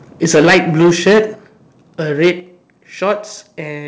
is a light blue shirt a red shorts